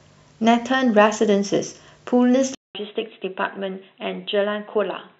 Nathan Residences Police Logistics Department and Jalan Kuala